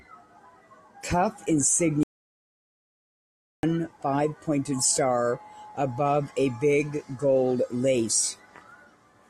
Cuff insignia one five-pointed star above a big gold lace.